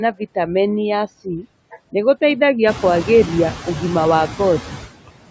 vitamini ya c nĩgũteithagia kũagĩria ũgima wa ngothi.